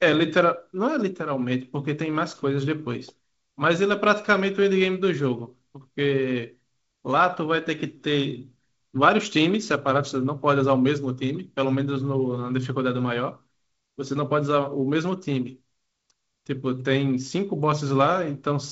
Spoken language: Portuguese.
é literal, não é literalmente, porque tem mais coisas depois. Mas ele é praticamente o endgame do jogo, porque lá tu vai ter que ter vários times separados, você não pode usar o mesmo time, pelo menos no, na dificuldade maior. Você não pode usar o mesmo time. Tipo, tem cinco bosses lá, então